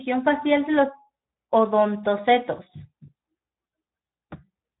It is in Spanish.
región facial de los odontocetos.